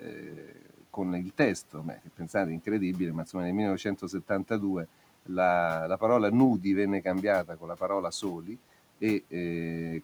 eh, con il testo, Beh, che pensate è incredibile, ma insomma nel 1972 la, la parola nudi venne cambiata con la parola soli e eh,